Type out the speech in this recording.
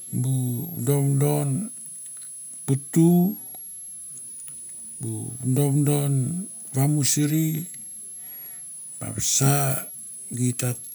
bu vodovodon putu, bu vodovodon vamusuri vavsa geit ta